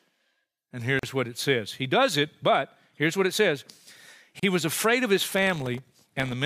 And here's what it says. He does it, but here's what it says. He was afraid of his family and the men